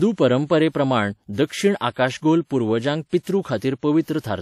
परंपरेप्रमाण दक्षिण आकाशगोल पुर्वजांक पितृ खातीर पवित्र थारता.